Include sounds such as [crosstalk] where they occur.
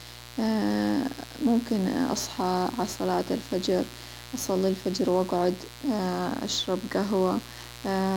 [hesitation] ممكن [hesitation] أصحى على صلاة الفجر أصلي الفجر، وأقعد [hesitation] أشرب قهوة